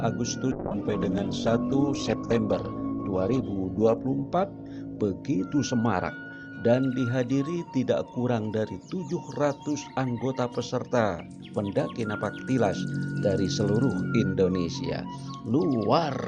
Agustus sampai dengan 1 September 2024 begitu semarak dan dihadiri tidak kurang dari 700 anggota peserta pendaki napak tilas dari seluruh Indonesia. Luar